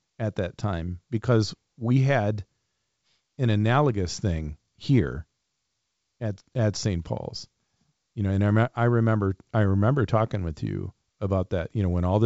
at that time because we had an analogous thing here at at St. Paul's. You know, and I, rem- I remember I remember talking with you about that. You know, when all